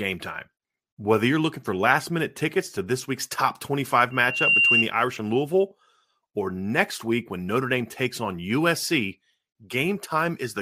Game Time. Whether you're looking for last minute tickets to this week's top 25 matchup between the Irish and Louisville, or next week when Notre Dame takes on USC Game Time is the